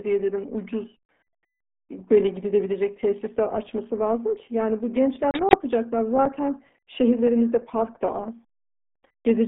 belediyelerin ucuz böyle gidilebilecek tesisler açması lazım ki. Yani bu gençler ne yapacaklar? Zaten şehirlerimizde park da az.